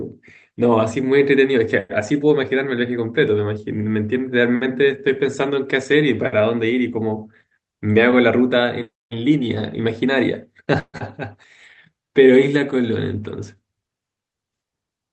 No, así muy entretenido. Es que así puedo imaginarme el viaje completo. ¿Me imagino, me entiendes? Realmente estoy pensando en qué hacer y para dónde ir y cómo me hago la ruta en en línea, imaginaria. Pero Isla Colón, entonces.